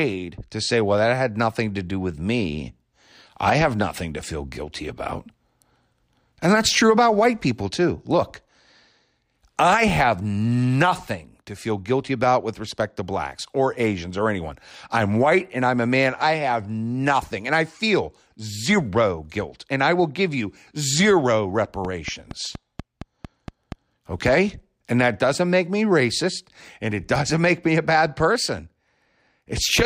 to say, well, that had nothing to do with me. I have nothing to feel guilty about. And that's true about white people too. Look, I have nothing to feel guilty about with respect to blacks or Asians or anyone. I'm white and I'm a man. I have nothing and I feel zero guilt and I will give you zero reparations. Okay? And that doesn't make me racist and it doesn't make me a bad person. It's just